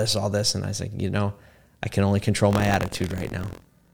this, all this. And I was like, you know, I can only control my attitude right now.